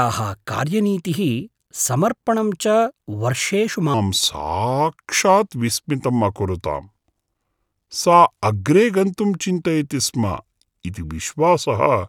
कार्यनीतिः समर्पणं च वर्षेषु मां साक्षात् विस्मितम् अकुरुताम् ; सा अग्रे गन्तुं चिन्तयति स्म इति विश्वासः